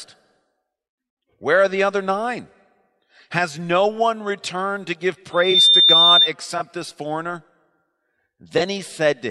Where are the other nine? Has no one returned to give praise to God except this foreigner? Then he said to